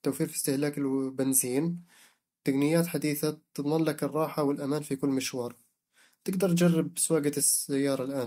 توفير في استهلاك الو- البنزين، وتقنيات حديثة بتضمن لك الراحة والأمان في كل مشوار "تقدر تجرب سواقة السيارة الآن،